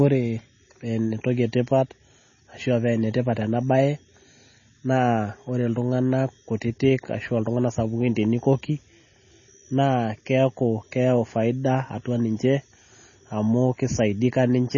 Ore entoki etipat ashua paa enetipat ena baye naa ore iltunganak kutitik ashua iltunganak sapukin teneikoki naa keeku keyau faida atua ninche amu keisaidika ninche